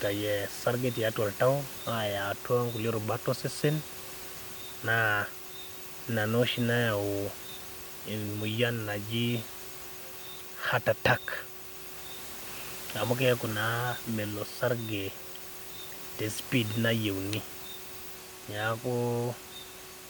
eitayu orsarge tiatua oltau aaya nkulie rubat osesen naa ina naa oshi nayau emoyian naji Heart attark amu keeku naa melo orsarge tespid nayieuni .neeku